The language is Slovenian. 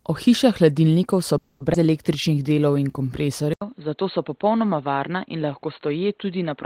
Ohišja hladilnikov so brez električnih delov in kompresorjev, zato so popolnoma varna in lahko stoje tudi na prostem.